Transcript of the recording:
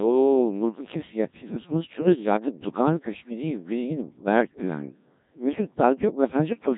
اوہ! ملکہٕ کس یتھ حصس منز چھنہٕ زیادٕ دکان کشمیری ویٖرِ ہند بیٹ کٕنان۔ مےٚ چھ تعجب گژھان زِ تۄہہ